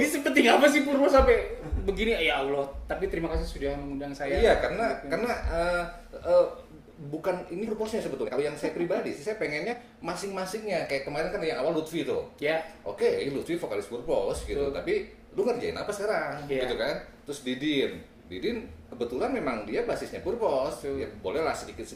Ini, ini apa sih Purpose sampai begini? Ya Allah. Tapi terima kasih sudah mengundang saya. Iya, karena gitu. karena uh, uh, bukan ini purpose-nya sebetulnya. Kalau yang saya pribadi sih saya pengennya masing-masingnya kayak kemarin kan yang awal Lutfi tuh. Ya. Oke, okay, Lutfi vokalis purpose gitu, Tuh. tapi lu ngerjain apa sekarang? Yeah. Gitu kan? Terus Didin Didin kebetulan memang dia basisnya Purpos, Betul. ya bolehlah sedikit-sedikit